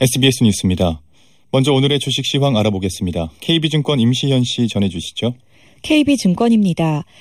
SBS 뉴스입니다. 먼저 오늘의 주식 시황 알아보겠습니다. KB증권 임시현 씨 전해주시죠. KB증권입니다.